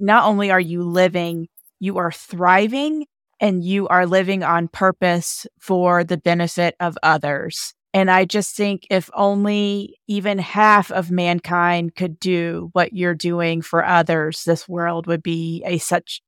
not only are you living, you are thriving and you are living on purpose for the benefit of others. And I just think if only even half of mankind could do what you're doing for others, this world would be a such